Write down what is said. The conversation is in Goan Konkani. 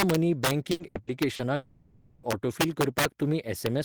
मनी बँकिंग ऍप्लिकेशनाक ऑटोफिल करपाक तुमी एसएमएस